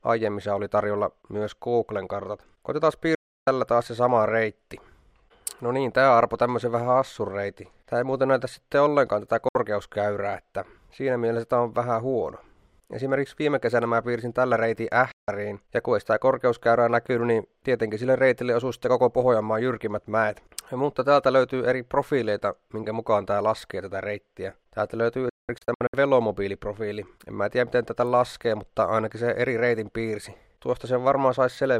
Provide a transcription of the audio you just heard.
aiemmissa oli tarjolla myös Googlen kartat. Koitetaan piirtää tällä taas se sama reitti. No niin, tää arpo tämmöisen vähän hassun reiti. Tää ei muuten näytä sitten ollenkaan tätä korkeuskäyrää, että siinä mielessä tämä on vähän huono. Esimerkiksi viime kesänä mä piirsin tällä reitin Ähtäriin, ja kun ei sitä korkeuskäyrää näkyy, niin tietenkin sille reitille osuu sitten koko Pohjanmaan jyrkimmät mäet. Ja, mutta täältä löytyy eri profiileita, minkä mukaan tämä laskee tätä reittiä. Täältä löytyy esimerkiksi tämmönen velomobiiliprofiili. En mä tiedä miten tätä laskee, mutta ainakin se eri reitin piirsi. Tuosta sen varmaan saisi selville